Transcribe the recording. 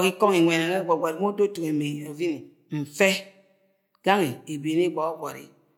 uengo inwene mue ma uda utu nwe ma ovini mfe gange ebene gbogboi